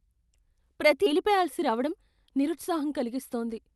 ప్రతిదీ నిలిపెయ్యాల్సి రావడం నిరుత్సాహం కలిగిస్తోంది.